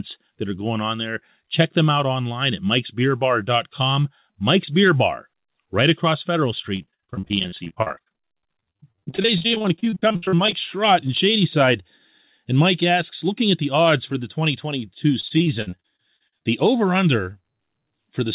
that are going on there. Check them out online at mikesbeerbar.com. Mike's Beer Bar, right across Federal Street from PNC Park. Today's J1Q comes from Mike Schrott in Shadyside. And Mike asks, looking at the odds for the 2022 season, the over under for the